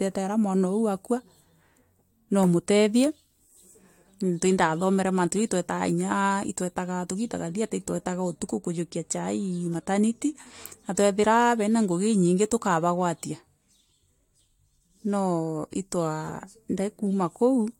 kinya nkethirwa montû mûntû akiegwa mwana aû njirene nrietera mwana oû akûa namûteshie nontû indathomere maritûjai itwetaga inya tisgitaga thieta itweraga ûtûkû kûjûkia cai mataniri na twethira bena ngûgi inyingi tûkabawatia no ifwaa ndi kûûma koû